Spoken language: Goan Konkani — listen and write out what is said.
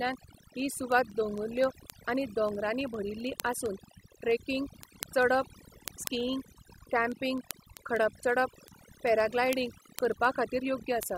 ही सुवात दोंगुल्ल्यो आनी दोंगरांनी भरिल्ली आसून ट्रेकिंग, चडप, स्कीइंग, कॅम्पिंग, खडप चडप, पॅराग्लायडींग करपाखातीर योग्य आसा.